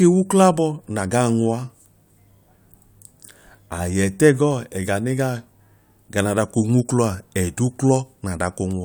w'uklabọ na gaa nwu aa, a yẹ tẹ gọọ ẹga ne gaa ẹganaa gaa nwuu uklọ a ẹd'uklọ na dak'onwua.